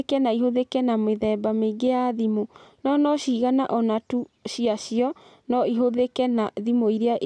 na ihũthĩke na mĩthemba mĩingĩ ya thimũ, no no cigana ũna tu ciacio no ihũthĩke na thimũ iria